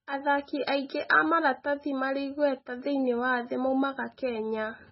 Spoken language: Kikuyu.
Athaki aingĩ a maratathi marĩ igweta thĩinĩ wa thĩ moimaga Kenya.